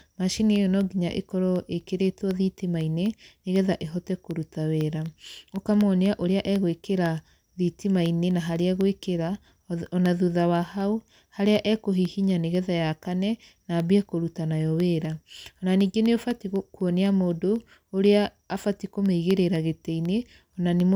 Macinĩ ĩyo no nginya ĩkorwo ĩkĩrĩtwo thitima-inĩ nĩ getha ĩhote kũruta wĩra. Ũkamuonia ũrĩa egwĩkĩra thitima-inĩ na harĩa egwĩkĩra, ona thutha wa hau, harĩa ekũhihinya nĩ getha yakane, na ambie kũruta nayo wĩra. Ona ningĩ nĩ ũbatiĩ kuonia mũndũ ũrĩa abatiĩ kũmĩigĩrĩra gĩtĩ-inĩ, ona nĩ